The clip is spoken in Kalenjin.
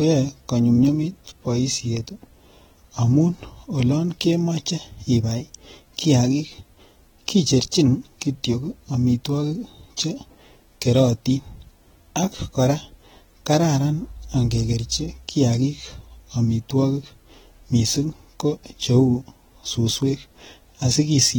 yoe ko nyumnyumit boisiet amun olon kemoche ibai kiagik kicherchin Kityo amitwogik Che kerotin ak kora kararan angekerchi kiagik amitwogik mising ko cheu suswek asi